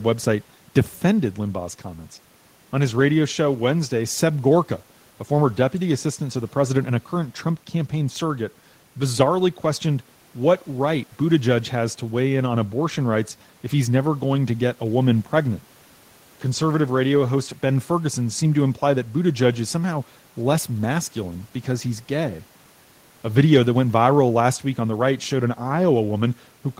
website, defended Limbaugh's comments. On his radio show Wednesday, Seb Gorka, a former deputy assistant to the president and a current Trump campaign surrogate, bizarrely questioned what right Buttigieg has to weigh in on abortion rights if he's never going to get a woman pregnant. Conservative radio host Ben Ferguson seemed to imply that Buttigieg is somehow less masculine because he's gay. A video that went viral last week on the right showed an Iowa woman who